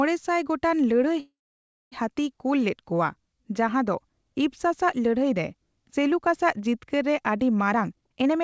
ᱢᱚᱲᱮᱥᱟᱭ ᱜᱚᱴᱟᱝ ᱞᱟᱹᱲᱦᱟᱹᱭ ᱦᱟᱹᱛᱤᱭ ᱠᱩᱞ ᱞᱮᱫᱠᱩᱣᱟ, ᱡᱟᱦᱟ ᱫᱚ ᱤᱯᱥᱟᱥᱟᱜ ᱞᱟᱹᱲᱦᱟᱹᱭ ᱨᱮ ᱥᱮᱞᱩᱠᱟᱥᱟᱜ ᱡᱤᱛᱠᱟᱹᱨ ᱨᱮ ᱟᱹᱰᱤ ᱢᱟᱨᱟᱝ ᱮᱱᱮᱢᱼᱮ